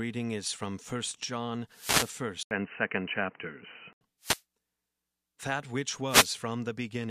reading is from 1 John, the first and second chapters. That which was from the beginning,